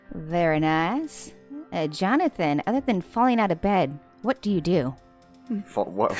Very nice. Uh, Jonathan, other than falling out of bed, what do you do? what, what's,